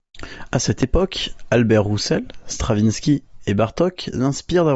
À cette époque Albert Roussel, Stravinski et Bartók l’inspirent